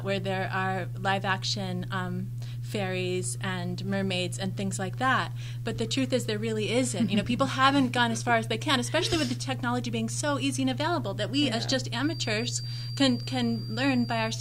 where there are live action um, fairies and mermaids and things like that. But the truth is, there really isn't. You know, people haven't gone as far as they can, especially with the technology being so easy and available that we, yeah. as just amateurs, can can learn by